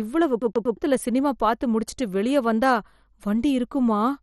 இவ்வளவு கூட்டத்துல சினிமா பார்த்து முடிச்சுட்டு வெளிய வந்தா வண்டி இருக்குமா.